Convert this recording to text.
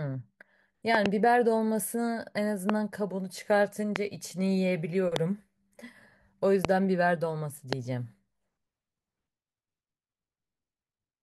Yani biber dolmasını en azından kabuğunu çıkartınca içini yiyebiliyorum. O yüzden biber dolması diyeceğim.